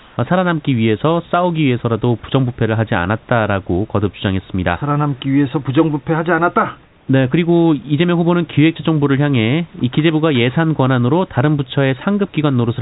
어, 살아남기 위해서 싸우기 위해서라도 부정부패를 하지 않았다라고 거듭 주장했습니다. 살아남기 위해서 부정부패하지 않았다. 네, 그리고 이재명 후보는 기획재정부를 향해 이 기재부가 예산 권한으로 다른 부처의 상급 기관 노릇을